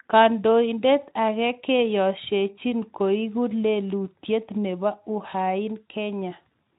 Kandoindet ake kiyosiechin koeku lelutiet nebo Uhain Kenya.